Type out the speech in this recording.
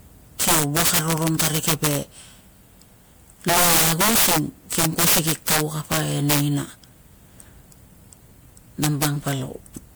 kio wuak aroron kari keve lu i ago using kio angkuai si ki kau kapa e neina. Nambang palau.